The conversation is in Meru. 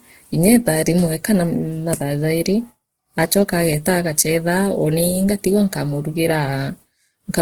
inyeethaa rimwe kana mathaa jairi aachoka ageeta agechetha nii ngatigwa nkamurugira